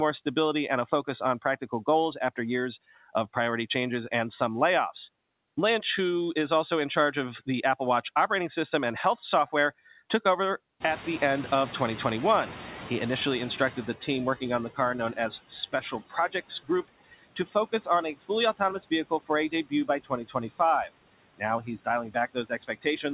more stability and a focus on practical goals after years of priority changes and some layoffs. Lynch, who is also in charge of the Apple Watch operating system and health software, took over at the end of 2021. He initially instructed the team working on the car known as Special Projects Group to focus on a fully autonomous vehicle for a debut by 2025. Now he's dialing back those expectations, but